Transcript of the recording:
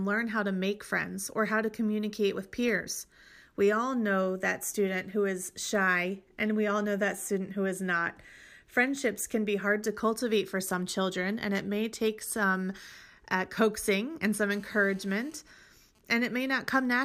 learn how to make friends or how to communicate with peers. We all know that student who is shy, and we all know that student who is not. Friendships can be hard to cultivate for some children, and it may take some uh, coaxing and some encouragement. And it may not come